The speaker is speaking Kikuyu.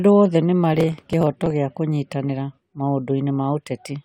Andũ othe nĩ marĩ kĩhooto gĩa kũnyitanĩra maũndũ-inĩ ma ũteti